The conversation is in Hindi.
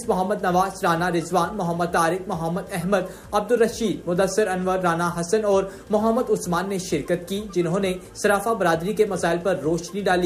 मोहम्मद नवाज राना रिजवान मोहम्मद तारिक मोहम्मद अहमद अब्दुलरशीद मुदसर अनवर राना हसन और मोहम्मद उस्मान ने शिरकत की जिन्होंने सराफा बरदरी के मसाइल पर रोशनी डाली